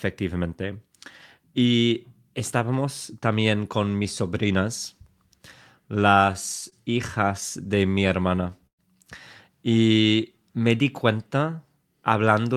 efectivamente. Y estábamos también con mis sobrinas, las hijas de mi hermana. Y me di cuenta, hablando